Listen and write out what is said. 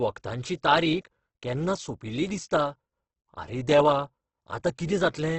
वखदांची तारीख केन्ना सोंपिल्ली दिसता. आरे देवा, आतां कितें जातलें?